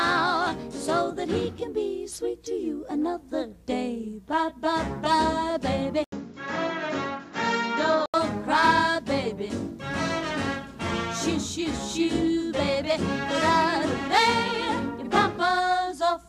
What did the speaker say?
now so that he can be sweet to you another day. Bye bye bye, baby. Don't cry, baby. Shoo shoo shoo, baby. Da da da. Your papa's off